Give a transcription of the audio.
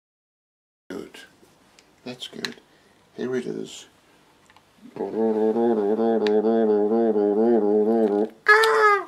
that's good. That's good. Here it is. Ah!